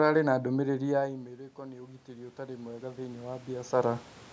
kũrarĩ na ndũmĩrĩri ya i-mīrū ĩkoniĩ ũgitĩri ũtarĩ mwega thĩinĩ wa biacara